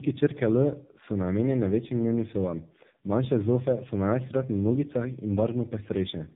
črke L so namenjene večjim dnevnim sobam, manjše zofe so največkrat na nogicah in barvno pestrejše.